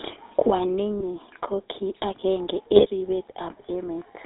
Kwaninyi ko ki akenge eng' ripik ap emet